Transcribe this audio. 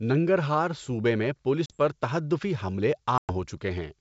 ننگرہار صوبے میں پولیس پر تہدّفی حملے عام ہو چکے ہیں۔